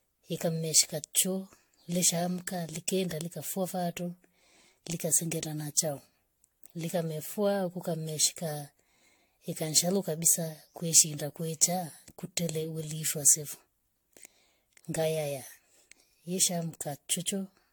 ikameshika chu lee shaamka likeenda likafua faato lika seneta chao lika mefua ukameshika ikanshalo kabisa kweshinda kwetcha kutelewe lishwa sefu. ngayaya ishamka chocho